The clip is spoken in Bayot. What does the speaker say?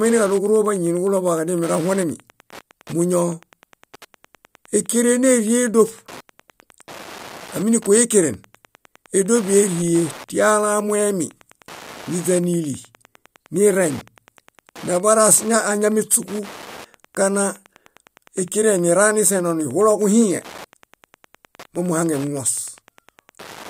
muiniġaɭoġoro báñi niġuɭoḃuġo kadiaminiġahuenemi, muñuo. Ékeren nériedoṗ. Áminikuoyekeren, édoḃi érie: tíi alamuemi, níźanili, nireŋ nabaras ñoo áñameśuku kana ékerẽhe niraniseeno nihuloġuhĩĩhe, momuhaŋeŋuos.